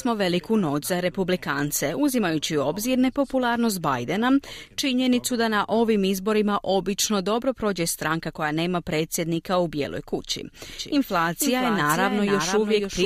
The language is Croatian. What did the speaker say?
smo veliku noć za Republikance, uzimajući u obzir nepopularnost Bidena, činjenicu da na ovim izborima obično dobro prođe stranka koja nema predsjednika u bijeloj kući. Inflacija je naravno još uvijek